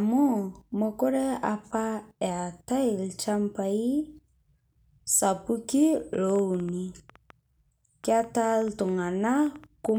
amu mokore apaa etai lchambai sapuki louni ketaa ltung'ana